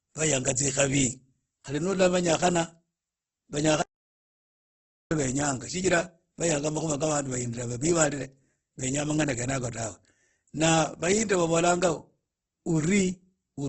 bhayanga tsikhabi khali no ola babyakhana banyakhana benyanaga shigira bayakha makhuwa kha bandu bahindira benya mangana gene ago tawe na bahindira babolanga uli